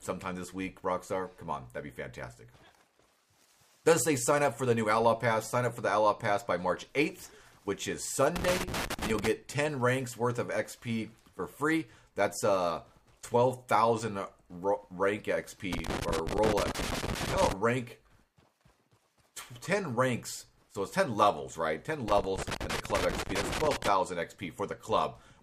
sometime this week, Rockstar. Come on, that'd be fantastic. Does say sign up for the new Outlaw Pass. Sign up for the Outlaw Pass by March 8th, which is Sunday, and you'll get 10 ranks worth of XP for free. That's uh 12,000 rank XP or role. At, they call it rank 10 ranks, so it's 10 levels, right? 10 levels and the club XP. That's 12,000 XP for the club,